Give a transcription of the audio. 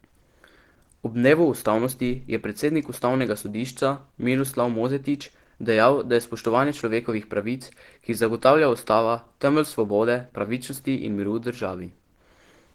Ob dnevu ustavnosti je predsednik ustavnega sodišča Miroslav Mozetič dejal, da je spoštovanje človekovih pravic, ki jih zagotavlja ustava, temelj svobode, pravičnosti in miru v državi.